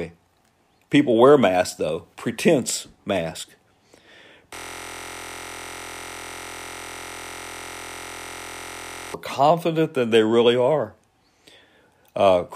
we? People wear masks, though, pretense mask, confident than they really are. Uh,